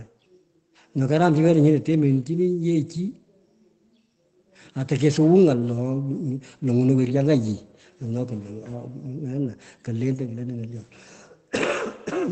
anayo karam chi wena nyino tembeaonchini yee chi ateke sowou ng’al loo, lo ng’ono werianga yii wena kelentei kelentene ny’olyon